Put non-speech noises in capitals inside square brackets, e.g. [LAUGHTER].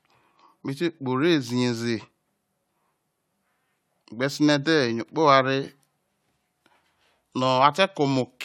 me te kpo ore ziyeze [HESITATION] gbesinede yo okpo oware a te ko ome oke